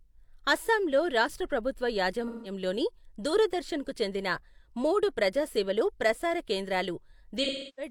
అస్సాంలో రాష్ట్ర ప్రభుత్వ యాజమాన్యంలోని దూరదర్శన్కు చెందిన, మూడు ప్రజాసేవలో ప్రసార కేంద్రాలు